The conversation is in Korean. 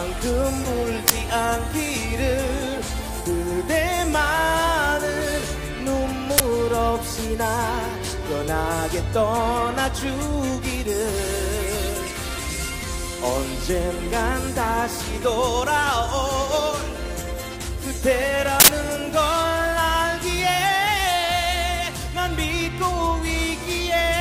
울지 않기를 그대만은 눈물 없이 나떠나게 떠나주기를 언젠간 다시 돌아올 그때라는 걸 알기에 난 믿고 위기에